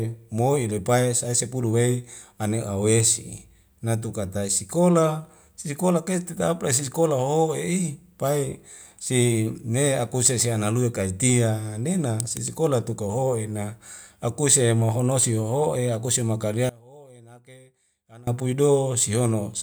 mo'i lepai sa'e sepulu wei ane awesi natuka tai sikola sikola kei tetap resi sikola ho'ei pai si me a akuse siane lua kaitia nena si sikola tu kaho'ena akuese mahono si wahoho'e akuse makarja ho'enake kana pue do sihono